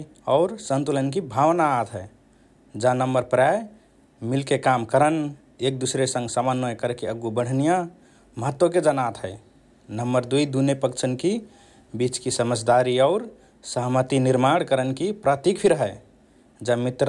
और सन्तुलनकि भावना आत हए । जा नम्बर प्रायः मिलके काम करन, एक दुसरेसँग समन्वय करके अग्गु बढनिया महत्वके जनात हए । नम्बर दुई दुने पक्षन्कि बीचकि समझदारी और सहमति निर्माण करनकि प्रतिक फिर हए । जा मित्रता,